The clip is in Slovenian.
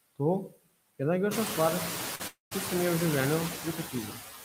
To je najgrša stvar, ki se mi je v življenju pripetila.